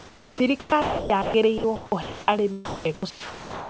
Thirkari yagĩrĩrwo kuhe arĩmi mbegũ cia kũhanda